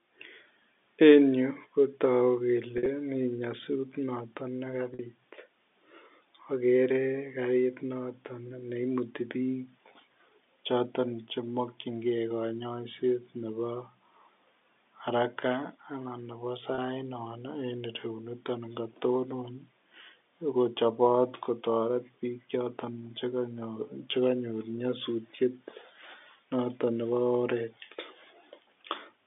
En yu kotogu kele mi nyosutiet noton ne kabit agere karit noton ne imuti bik choton Che mokyingei kanyaiset nebo haraka anan nebo sainon noton katonon ako chobot kotoret bik choton Che kanyor nyasutiet noton nebo oret